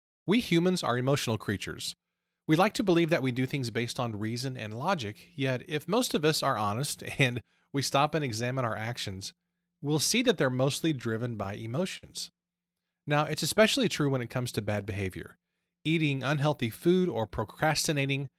We humans are emotional creatures. We like to believe that we do things based on reason and logic, yet, if most of us are honest and we stop and examine our actions, we'll see that they're mostly driven by emotions. Now, it's especially true when it comes to bad behavior. Eating unhealthy food or procrastinating